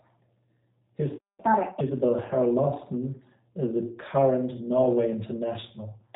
His daughter Isabell Herlovsen is a current Norway international.